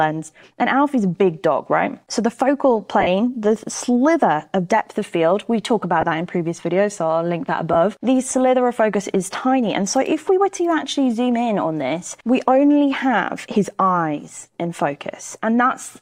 lens and alf is a big dog right so the focal plane the slither of depth of field we talk about that in previous videos so i'll link that above the slither of focus is tiny and so if we were to actually zoom in on this we only have his eyes in focus and that's